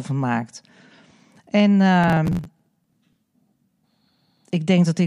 maakt. En ehm, ik denk dat ik